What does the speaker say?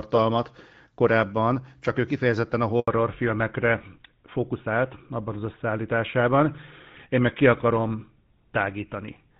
tartalmat korábban, csak ő kifejezetten a horrorfilmekre fókuszált abban az összeállításában. Én meg ki akarom tágítani